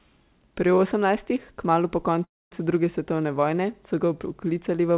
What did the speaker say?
Pri osemnajstih, kmalu po koncu druge svetovne vojne, so ga vpoklicali v